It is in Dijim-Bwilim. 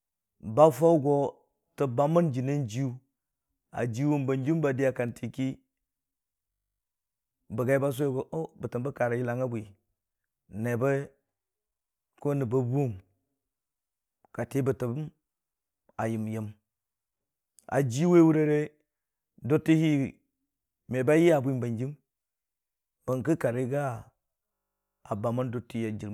bə fəu go tə bəmən jinə jiyu, ə jiwun bənjim bə dii ə kantə ki bəgəi bə sug bətəm bə ka rə yilləng bwi, nee be nəb bə buuwum ka ti bətəm ə yəm yəm ə jiwəi wurere dutə hi me bə yiyə bwi hənjim bərki ka rigə bəmən duti hi ə jirmən